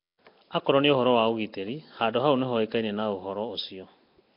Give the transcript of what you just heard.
Akorũo nĩ ũhoro wa ũgitĩri, handũ hau nĩhoĩkaine na uhoro ũcio.